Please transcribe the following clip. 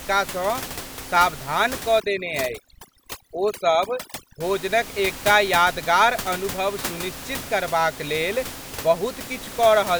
तरीकासँ सावधान कऽ देने अछि, ओसभ भोजनक एकटा यादगार अनुभव सुनिश्चित करबाक लेल बहुत किछु कऽ रहल